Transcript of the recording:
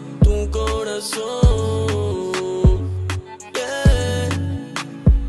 tu corazón.